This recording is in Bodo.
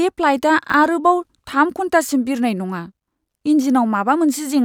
बे फ्लाइटआ आरोबाव थाम घन्टासिम बिरनाय नङा। इन्जिनाव माबा मोनसे